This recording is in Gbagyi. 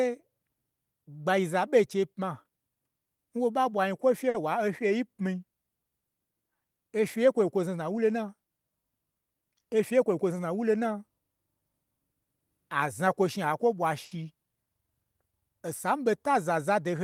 gbagyi zaɓe che pma, nwa ɓa ɓwa nyi kwon fye, wa fye yi pmi, ofye ye kwonyi okwo znazna wulo na, ofye yen kwonyi, okwo znazna wu lo na, aznakwo shni a kwo ɓwa shi, osa n mii ɓo taza n zado